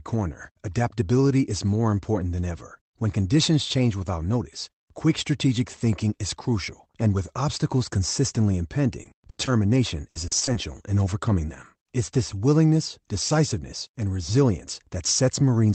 corner, adaptability is more important than ever. When conditions change without notice, quick strategic thinking is crucial. And with obstacles consistently impending, determination is essential in overcoming them. It's this willingness, decisiveness, and resilience that sets Marines